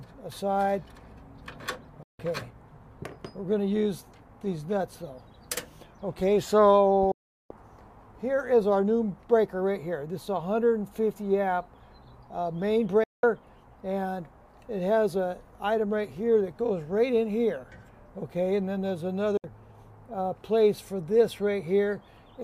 aside. Okay, we're going to use these nuts though. Okay, so here is our new breaker right here. This is 150 amp uh, main breaker and it has a item right here that goes right in here. Okay, and then there's another uh, place for this right here.